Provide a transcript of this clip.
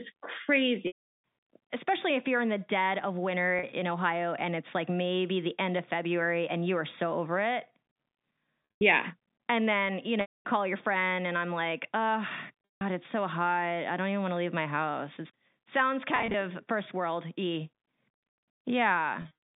is crazy especially if you're in the dead of winter in Ohio and it's like maybe the end of February and you are so over it. Yeah. And then, you know, call your friend and I'm like, oh, God, it's so hot. I don't even want to leave my house. It sounds kind of first world E. Yeah.